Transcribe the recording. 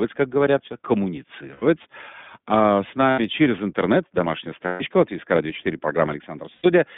как говорят сейчас, коммуницировать э, с нами через интернет, домашняя страничка Латвийская радио 4, программа Александр Студия.